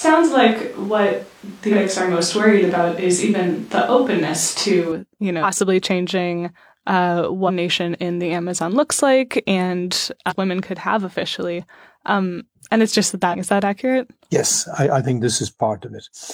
sounds like what critics are most worried about is even the openness to, you know, possibly changing uh, what ordination in the Amazon looks like and women could have officially. Um, and it's just that Is that accurate? Yes, I, I think this is part of it.